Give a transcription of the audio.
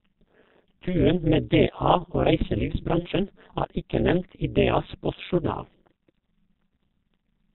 Turen med DA og reiselivsbransjen er ikke nevnt i DAs postjournal.